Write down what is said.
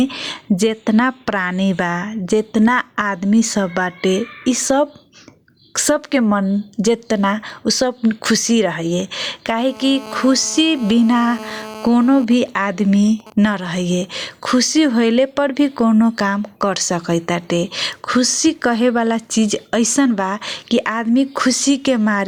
जेतना प्राणीबा जेतना आदमीसब बाटे इ सब सबके मन जेतना उसब खुसी रहैये । काहेकी खुसी बिना कौनोभी आदमीनर नरहैये । खुसी होयले पर भी कओनो काम करसकैताते खुसी कहेबाला चिज अइसनबा कि आदमि खुसीके